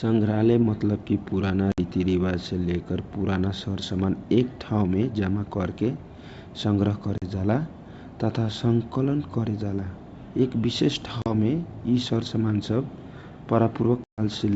संग्रलय मतलब पुराना रितीरिवाज से लेकर पुराना सरसामान एक ठाउँमे जामा करके संङकलन कैयल जाला एक विशेष ठाउँ यि समान सब परापूर्वक कालसे